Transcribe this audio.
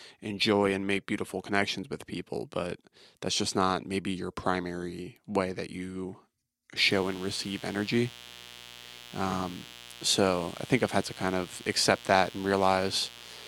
enjoy and make beautiful connections with people, but that's just not maybe your primary way that you show and receive energy. Um, so I think I've had to kind of accept that and realize